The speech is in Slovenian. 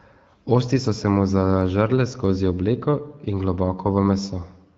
Osti so se mu zažrle skozi obleko in globoko v meso.